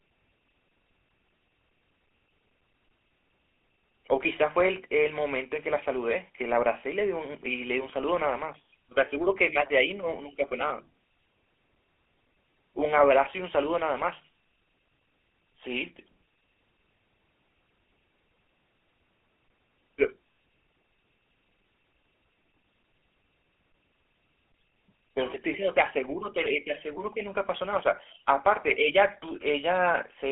O quizás fue el, el momento en que la saludé, que la abracé y le di un, y le di un saludo nada más. Te aseguro que más de ahí no, nunca fue nada. Un abrazo y un saludo nada más. Sí, te- pero, pero te estoy diciendo, te aseguro, te, te aseguro que nunca pasó nada. O sea, aparte, ella, tú, ella, se,